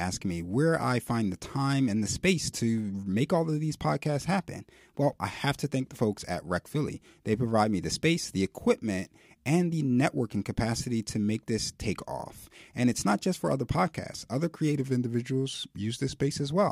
asking me where I find the time and the space to make all of these podcasts happen. Well, I have to thank the folks at Rec Philly. They provide me the space, the equipment, and the networking capacity to make this take off. And it's not just for other podcasts, other creative individuals use this space as well.